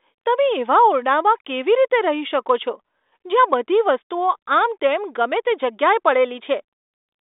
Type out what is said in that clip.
તમે એવા ઓરડામાં કેવી રીતે રહી શકો છો, જ્યાં બધી વસ્તુઓ આમતેમ ગમે તે જગ્યાએ પડેલી છે?